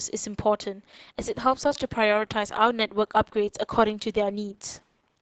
is important as it helps us to prioritise our network upgrades according to their needs